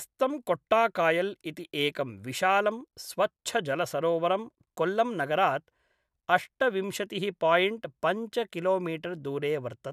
सस्तम् कोट्टाकायल् इति एकं विशालं स्वच्छजलसरोवरं कोल्लम् नगरात् अष्टविंशतिः पायिण्ट् पञ्च किलोमीटर् दूरे वर्तते।